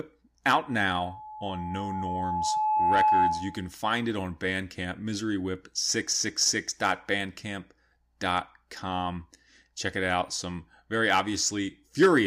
Whip, out now on No Norms Records. You can find it on Bandcamp, Misery Whip 666bandcampcom Check it out. Some very obviously